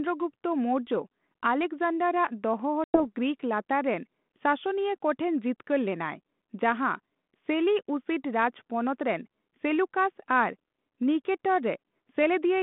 ᱜᱩᱯᱛᱚ ᱢᱳᱨᱡᱚ, ᱟᱞᱮᱠᱡᱟᱱᱰᱟᱨᱟᱜ ᱫᱚᱦᱚ ᱜᱨᱤᱠ ᱞᱟᱛᱟᱨ ᱨᱮᱱ ᱥᱟᱥᱚᱱᱤᱭᱟᱹ ᱠᱚᱴᱷᱮᱱ ᱡᱤᱛᱠᱟᱹᱨ ᱞᱮᱱᱟᱭ, ᱡᱟᱦᱟ ᱥᱮᱞᱤᱩᱥᱤᱰ ᱨᱟᱡᱽ ᱯᱚᱱᱚᱛ ᱨᱮᱱ ᱥᱮᱞᱩᱠᱟᱥ ᱟᱤ ᱱᱤᱠᱮᱴᱚᱨ ᱨᱮ ᱥᱮᱞᱮᱫᱤᱭᱟᱹᱭ